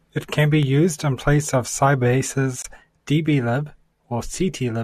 It can be used in place of Sybase's db-lib or ct-lib